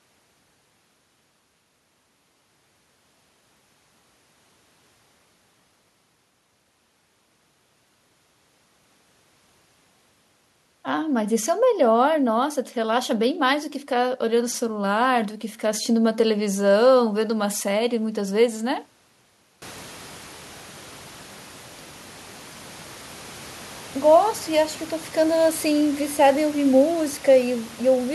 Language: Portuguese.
Ah, mas isso é o melhor. Nossa, te relaxa bem mais do que ficar olhando o celular, do que ficar assistindo uma televisão, vendo uma série, muitas vezes, né? Gosto e acho que eu tô ficando assim viciada em ouvir música e, e ouvir